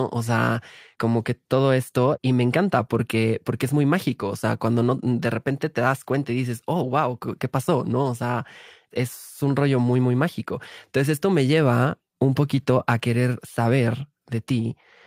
O sea, como que todo esto y me encanta porque, porque es muy mágico, o sea, cuando no, de repente te das cuenta y dices, oh, wow, ¿qué pasó? ¿No? O sea, es un rollo muy, muy mágico. Entonces esto me lleva un poquito a querer saber de ti